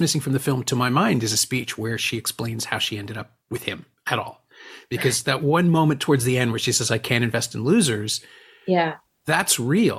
missing from the film, to my mind, is a speech where she explains how she ended up with him at all. Because that one moment towards the end where she says, I can't invest in losers. Yeah. That's real,